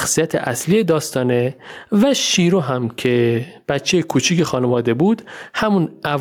شخصیت اصلی داستانه و شیرو هم که بچه کوچیک خانواده بود همون